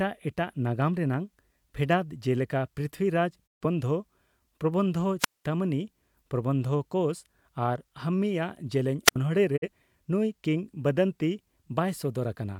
ᱮᱴᱟᱜ ᱱᱟᱜᱟᱢ ᱨᱮᱱᱟᱜ ᱯᱷᱮᱰᱟᱛ ᱡᱮᱞᱮᱠᱟ ᱯᱨᱤᱛᱷᱤᱨᱟᱡᱽᱼᱯᱨᱚᱵᱚᱱᱫᱷᱚ, ᱯᱨᱚᱵᱚᱱᱫᱷᱚᱼᱪᱤᱱᱛᱟᱢᱚᱱᱤ, ᱯᱨᱚᱵᱚᱱᱫᱷᱚᱼᱠᱳᱥ ᱟᱨ ᱦᱟᱢᱢᱤ ᱟᱜ ᱡᱮᱞᱮᱧ ᱚᱱᱚᱬᱦᱮ ᱨᱮ ᱱᱩᱭ ᱠᱤᱝᱵᱚᱫᱚᱱᱛᱤ ᱵᱟᱭ ᱥᱚᱫᱚᱨ ᱟᱠᱟᱱᱟ